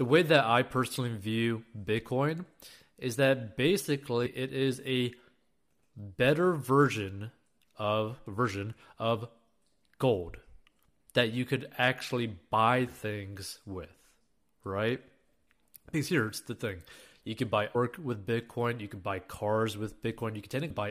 way that I personally view Bitcoin is that basically it is a better version of version of gold that you could actually buy things with, right? Because here's the thing. You can buy artwork with Bitcoin, you can buy cars with Bitcoin, you can technically buy